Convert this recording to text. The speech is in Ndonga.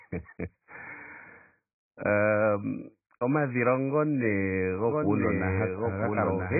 aahh omadhingolongo nee gokuunona ohaga kala